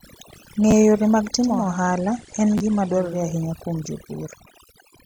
Ng'eyo yore mag timo ohala en gima dwarore ahinya kuom jopur.